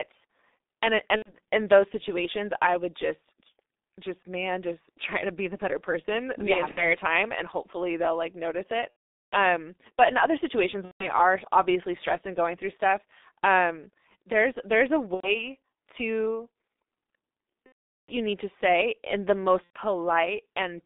but and and in those situations, I would just just man just trying to be the better person the yeah. entire time and hopefully they'll like notice it um but in other situations are obviously stressed and going through stuff um there's there's a way to you need to say in the most polite and